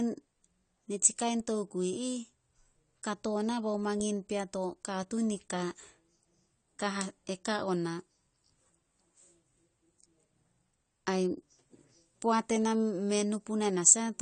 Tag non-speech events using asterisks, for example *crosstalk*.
Nitsi kain tokui ih, kato na bo mangin pea to katuun i ka. *unintelligible* Ain poat ena mei nu puna nasah